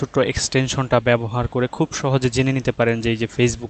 ছোট্ট এক্সটেনশনটা ব্যবহার করে খুব সহজে জেনে নিতে পারেন যে এই যে ফেসবুকে